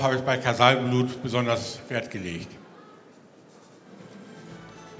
habe ich bei Kasalblut besonders Wert gelegt.